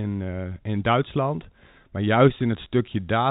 in, eh, in Duitsland. Maar juist in het stukje